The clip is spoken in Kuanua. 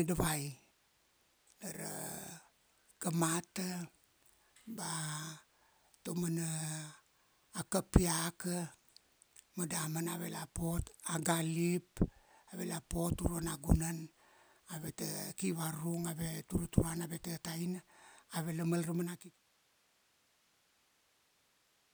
davai. Dara, gamata, ba tauamana, a kapiaka, ma damana avela pot, a galip, avela uro nagunan, aveta ki varurung ave turaturana ave tataina, avela mal raumana kikil. Taraumana kikil diata tia ki tai tara